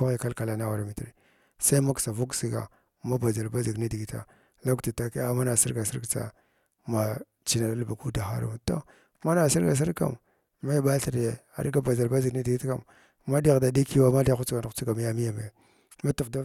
ndukwahiy kalkakna awara mitri sai ma ksava ksga badʒal badʒga nidigita kikarta takiya a mana sirga sirg tsa ma changana ulbugkudahara toh hara sirga sirg kam maiy bəthiriya aɗga badʒal badʒig nidigit kam ma ɗighda ɗig kiyuwa amathai hutsgan hutsg am yamiyami, ma trda